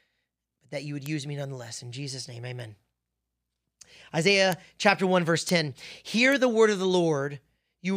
that you would use me nonetheless. In Jesus' name, amen. Isaiah chapter 1, verse 10 Hear the word of the Lord, you